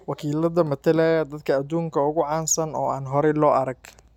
Wakiilada matalaya dadka aduunka ugu caansan oo aan horay loo arag.